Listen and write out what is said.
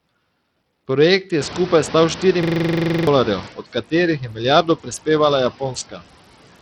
Projekt je skupaj stal štiri dolarjev, od katerih je milijardo prispevala Japonska.